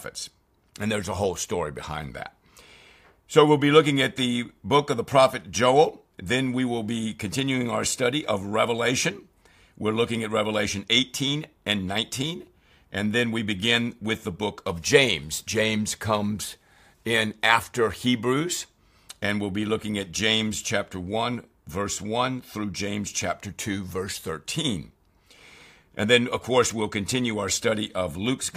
prophets, and there's a whole story behind that. So we'll be looking at the book of the prophet Joel. Then we will be continuing our study of Revelation. We're looking at Revelation 18 and 19. And then we begin with the book of James. James comes in after Hebrews. And we'll be looking at James chapter 1, verse 1 through James chapter 2, verse 13. And then, of course, we'll continue our study of Luke's